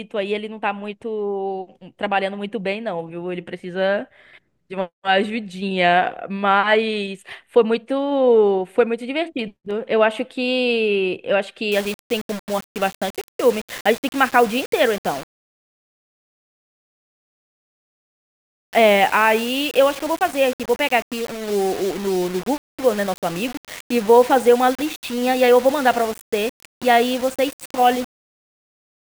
aí, ele não tá muito, trabalhando muito bem não, viu, ele precisa de uma ajudinha, mas foi muito, foi muito divertido. Eu acho que, eu acho que a gente tem como assistir bastante filme. A gente tem que marcar o dia inteiro, então. É, aí eu acho que eu vou fazer aqui, vou pegar aqui um, o- o- no, no Google, né, nosso amigo, e vou fazer uma listinha e aí eu vou mandar pra você e aí você escolhe